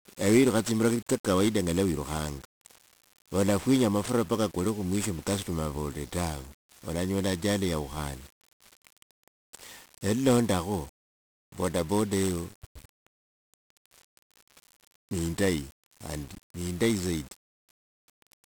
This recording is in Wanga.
ewewirukha tsimbiro tsya kawaida nga ni wirukhanga, olafwinya mafura mpaka kole khu mwisho mwa customer avolre tawe, olanyola ajali yaukhane. Elilondakho bodaboda eyo ni indayi khandi ni indayi zaidi.